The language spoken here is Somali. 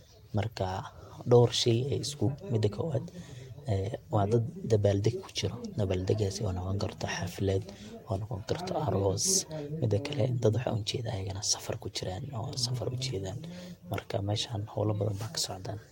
marka dor shey ay iskugujiran, midi kowad wa dad dabal deg kujiro, dabaldekas oo noqoni karto xalfad, oo noqoni karto aros, midi kale dad waxan ujeda ayaganah safar kujiran oo safar ujedan marka meshan hola badhan aya kasocda.